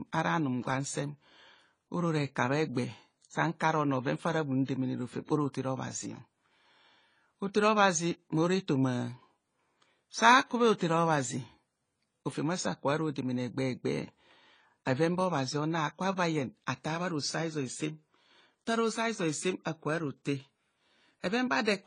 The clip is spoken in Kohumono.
ora num gwan sem oro ra hekabhe egbeh sam kara onor bhoven fa hara bhun demene rofem ora hotere obhazi, hotere obhazi mora etoma sakubha hotere obhazi rofem asa ka ro demne egbeh gbeh bheveb ba obhazi onar ava yem atar bharo so a'zoi sem nta roso a'zoisem aka rote bheven ba dor